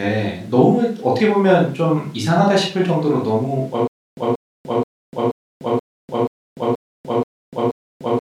있는데 너무 어떻게 보면 좀 이상하다 싶을 정도로 너무 얼굴이